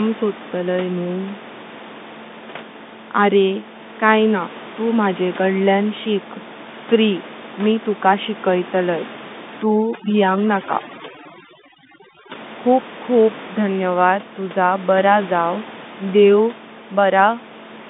सोडतलाई ण्हु। आरे कायना तु माझेकड्यान शिक फ्री मी तुका शिकैतालै तु भियाँग ण्का। खूप खूप धन्यवाद तुजां बरा जा देव बरा